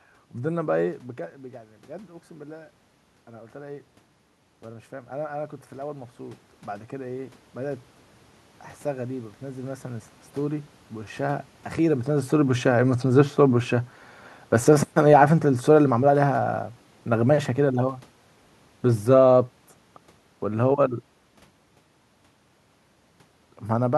وفضلنا بقى ايه بجد يعني بجد اقسم بالله انا قلت لها إيه، فانا مش فاهم انا انا كنت في الاول مبسوط بعد كده ايه بدات احسها غريبه بتنزل مثلا ستوري بوشها اخيرا بتنزل ستوري بوشها هي ما بتنزلش ستوري بوشها بس مثلا ايه عارف انت الصوره اللي معمول عليها نغماشه كده اللي هو بالظبط واللي هو ال- ما انا